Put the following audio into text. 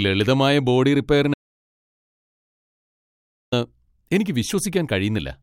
ലളിതമായ ബോഡി റിപ്പെയറിന് എനിക്ക് വിശ്വസിക്കാൻ കഴിയുന്നില്ല!